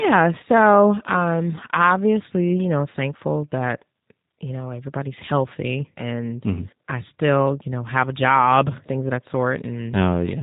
Yeah. So, um, obviously, you know, thankful that you know, everybody's healthy and mm-hmm. I still, you know, have a job, things of that sort and oh, yeah.